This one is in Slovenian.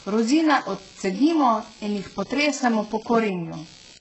Rozine odcedimo in jih potresemo po korenju.